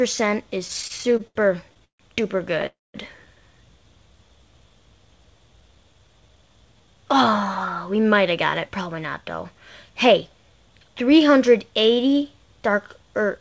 is super duper good. Oh, we might have got it. Probably not, though. Hey, 380 dark, or er,